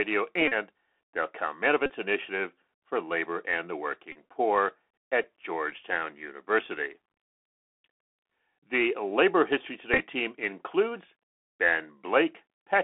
Radio and the Kalmanovitz initiative for labor and the working poor at Georgetown University. The Labor History Today team includes Ben Blake,